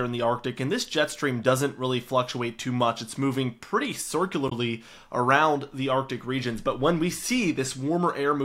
in the Arctic. And this jet stream doesn't really fluctuate too much. It's moving pretty circularly around the Arctic regions. But when we see this warmer air move